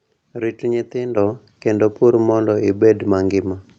Rit nyithindo, kendo pur mondo ibed mangima.